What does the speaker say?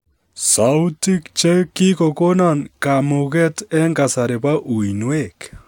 Sautik che kikokonon kamuget eng' kasari bo uinwek